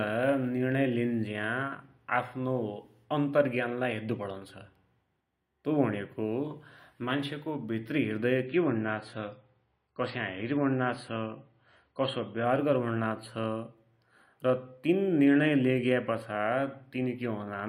निर्णय लिन्ज्या आफ्नो अन्तरग्यानलाई हेद्दु पडुन्छ । तु भुणेको मान्सको भित्रि हृदय कि भुण्णाछ, कस्या हिट भुण्णाछ, कसो व्यवहार गर भुण्णाछ, र तिन निर्णय लेग्यापाछा तिन कि हुनान,